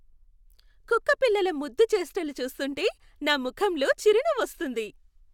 కుక్కపిల్లల ముద్దు చేష్టలు చూస్తుంటే నా ముఖంలో చిరునవ్వు వస్తుంది.